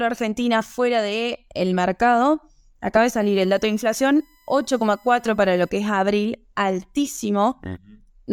argentina fuera del el mercado, acaba de salir el dato de inflación, 8,4 para lo que es abril, altísimo.